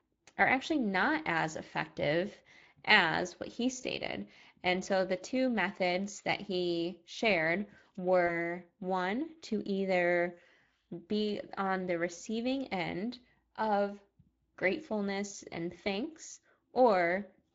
are actually not as effective as what he stated. And so the two methods that he shared were one, to either be on the receiving end of gratefulness and thanks, or